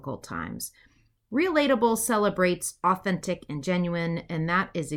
difficult times relatable celebrates authentic and genuine and that is